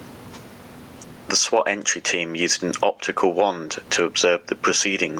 The S.W.A.T. entry team used an optical wand to observe the proceedings